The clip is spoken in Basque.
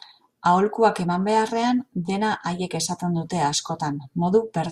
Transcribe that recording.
Aholkuak eman beharrean, dena haiek esaten dute askotan, modu